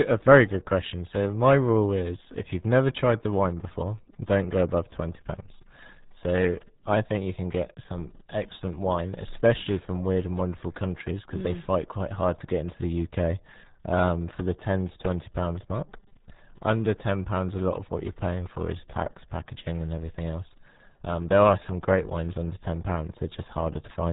a very good question. So my rule is, if you've never tried the wine before, don't go above twenty pounds. So I think you can get some excellent wine, especially from weird and wonderful countries, because mm. they fight quite hard to get into the UK um, for the 10 to 20 pounds mark. Under 10 pounds, a lot of what you're paying for is tax, packaging, and everything else. Um, there are some great wines under 10 pounds, they're just harder to find.